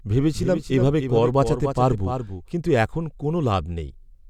ভেবেছিলাম এভাবে কর বাঁচাতে পারবো, কিন্তু এখন কোনও লাভ নেই।